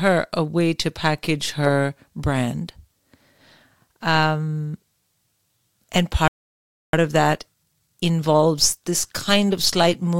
her, a way to package her brand. Um, and part of that involves this kind of slight